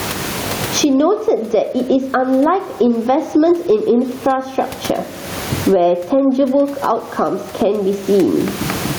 she noted that it is unlike investments in infrastructure where tangible outcomes can be seen